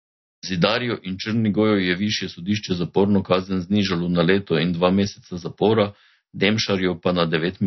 Zidarju in Črnigoju je višje sodišče zaporno kazen znižalo na leto in dva meseca zapora, Demšarju pa na devet